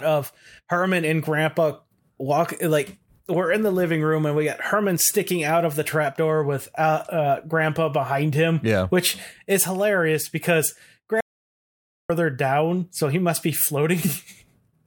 of Herman and Grandpa walk like we're in the living room and we got Herman sticking out of the trapdoor with uh, uh, Grandpa behind him. Yeah. Which is hilarious because Grandpa further down, so he must be floating